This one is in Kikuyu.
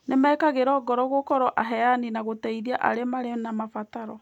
Nĩ mekagĩrũo ngoro gũkorwo aheani na gũteithia arĩa marĩ na mabataro.